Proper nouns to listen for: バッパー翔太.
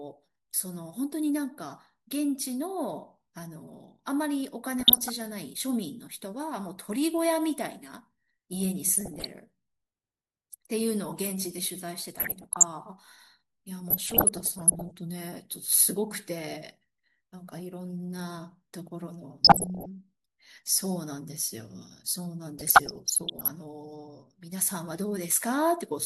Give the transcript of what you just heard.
その、本当になんか、現地の、あの、あまりお金持ちじゃない庶民の人は、もう鳥小屋みたいな家に住んでる。ていうのを現地で取材してたりとか、いや、もう翔太さん本当ね、ちょっとすごくて、なんかいろんなところの、うん、そうなんですよ。そうなんですよ。そう、あの、皆さんはどうですかってこう、